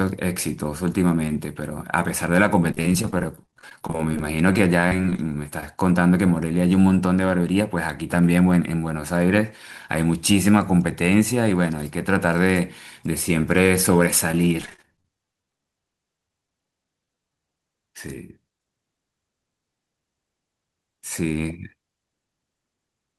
exitosos últimamente, pero a pesar de la competencia, pero como me imagino que allá en, me estás contando que en Morelia hay un montón de barberías, pues aquí también buen- en Buenos Aires hay muchísima competencia y bueno, hay que tratar de, de siempre sobresalir. Sí, sí.